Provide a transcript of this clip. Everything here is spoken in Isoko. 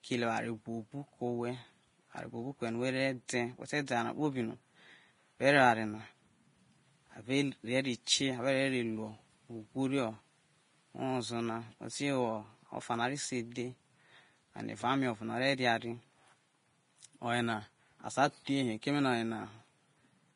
kele eware buobo ko owe eware no we̱re̱ do yo weta de eware na no avere luo uworio owozo na ote wo ofa no are se edhe oyeno evao ame ovo na oreria re. Oyena asa thu ye ho̱ keme na evao